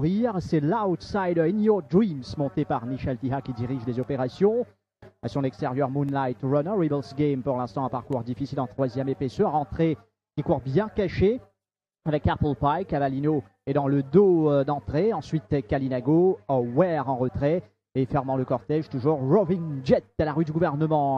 parcourir, c'est l'Outsider in Your Dreams, monté par Michel Tiha qui dirige les opérations. À son extérieur, Moonlight Runner, Rebels Game, pour l'instant un parcours difficile en troisième épaisseur, entrée qui court bien cachée avec Apple Pie, Cavalino est dans le dos euh, d'entrée, ensuite Kalinago, Aware en retrait. Et fermant le cortège, toujours Roving Jet à la rue du gouvernement.